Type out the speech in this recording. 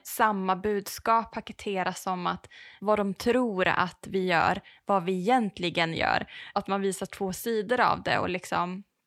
samma budskap paketeras som att vad de tror att vi gör, vad vi egentligen gör. Att man visar två sidor av det och liksom